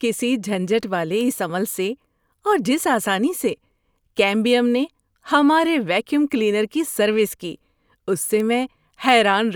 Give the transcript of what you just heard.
کسی جھنجھٹ والے اس عمل سے اور جس آسانی سے کیمبیم نے ہمارے ویکیوم کلینر کی سروس کی اس سے میں حیران